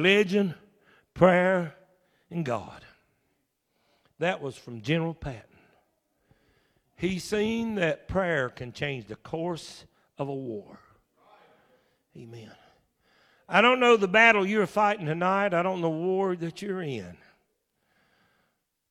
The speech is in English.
religion, prayer, and God. That was from General Patton. He seen that prayer can change the course of a war. Amen. I don't know the battle you're fighting tonight. I don't know the war that you're in.